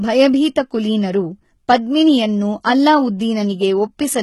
ಭಯಭೀತ ಕುಲೀನರು, ಪದ್ಮಿನಿಯನ್ನು ಅಲ್ಲಾವುದ್ದೀನನಿಗೆ ಒಪ್ಪಿಸಲು